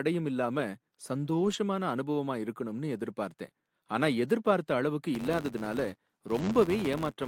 தடையும் இல்லாம சந்தோஷமான அனுபவமா இருக்கணும்னு எதிர்பார்த்தேன், ஆனா எதிர்பார்த்த அளவுக்கு இல்லாததுனால ரொம்பவே ஏமாற்றமா